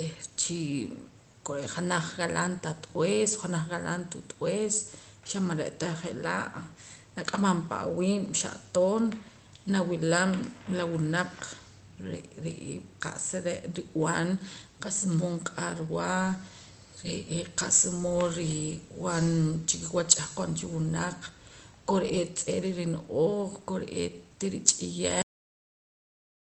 reh chi ko'reet janaj walaan tab'ees o janaj walaam tutb'ees xa man re'ta je'laa' nak'amam pa awiib' xa'toon nawilam la wunaq re'ee qa'sa re' rib'an qa'sa mood nq'arwa re'ee qa'sa mood rib'an chikiwach ch'ahqon cha wunaq kore'eet tz'eera rino'ooj kore'eet ti rich'iyem